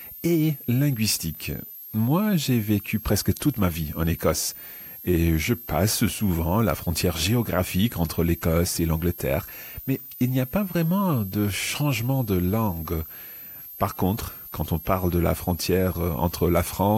et linguistiques. Moi, j'ai vécu presque toute ma vie en Écosse et je passe souvent la frontière géographique entre l'Écosse et l'Angleterre, mais il n'y a pas vraiment de changement de langue. Par contre, quand on parle de la frontière euh, entre la France